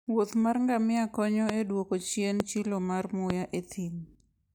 wuoth mar ngamia konyo e duoko chien chilo mar muya e thim.